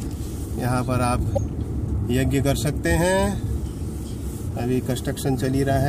यहाँ पर आप यज्ञ कर सकते हैं अभी कंस्ट्रक्शन चल ही रहा